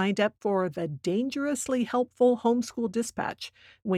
signed up for the Dangerously Helpful Homeschool Dispatch. When